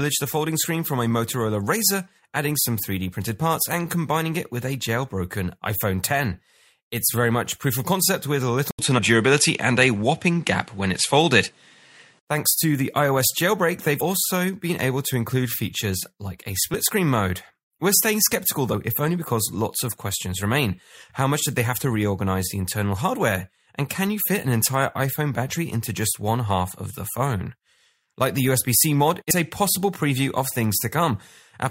pillaged the folding screen from a Motorola Razr, adding some 3D printed parts and combining it with a jailbroken iPhone 10. It's very much proof of concept with little to no durability and a whopping gap when it's folded. Thanks to the iOS jailbreak, they've also been able to include features like a split screen mode. We're staying skeptical though, if only because lots of questions remain. How much did they have to reorganize the internal hardware? And can you fit an entire iPhone battery into just one half of the phone? Like the USB C mod, it's a possible preview of things to come.